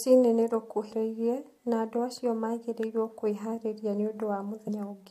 Rũcinĩ nĩ rũkuhĩrĩirie, na andũ acio magĩrĩirũo kwĩharĩria nĩ ũndũ wa mũthenya ũngĩ.